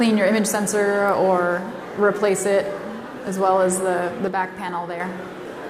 clean your image sensor or replace it as well as the, the back panel there.